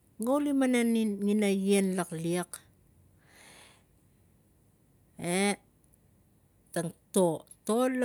ngouli mana ien lak liek e tang to